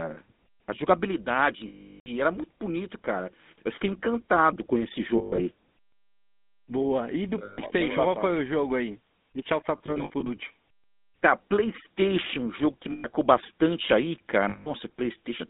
cara. A jogabilidade em era muito bonito, cara. Eu fiquei encantado com esse jogo aí. Boa. E do é PlayStation? Qual foi o jogo aí? Deixar o Saturnão por último. Tá, PlayStation, um jogo que marcou bastante aí, cara. Nossa, PlayStation